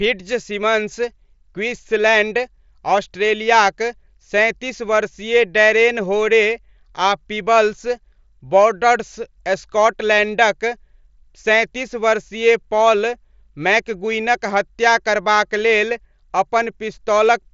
Fitzsimmons Queensland, ऑस्ट्रेलियाक सैँतीस वर्षीय डैरेन होरे आ पीबल्स, बॉर्डर्स, स्कॉटलैण्डक सैँतीस वर्षीय पॉल मैकगुइगनक हत्या करबाक लेल अपन पिस्तौलक